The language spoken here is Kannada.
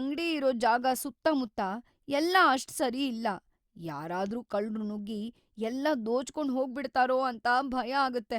ಅಂಗ್ಡಿ ಇರೋ ಜಾಗ ಸುತ್ತಮುತ್ತ ಎಲ್ಲ ಅಷ್ಟ್‌ ಸರಿ ಇಲ್ಲ, ಯಾರಾದ್ರೂ ಕಳ್ರು ನುಗ್ಗಿ ಎಲ್ಲ ದೋಚ್ಕೊಂಡ್‌ ಹೋಗ್ಬಿಡ್ತಾರೋ ಅಂತ ಭಯ ಆಗತ್ತೆ.